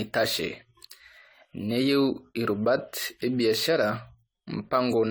naitashe, neyiew irubat ebishiara mpango